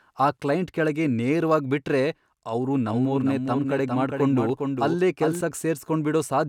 ಆ ಕ್ಲೈಂಟ್ ಕೆಳಗೇ ನೇರ್ವಾಗ್ ಬಿಟ್ರೆ ಅವ್ರು ನಮ್ಮೋರ್ನೇ ತಮ್ಕಡೆಗ್ ಮಾಡ್ಕೊಂಡು ಅಲ್ಲೇ ಕೆಲ್ಸಕ್ ಸೇರ್ಸ್ಕೊಂಡ್ಬಿಡೋ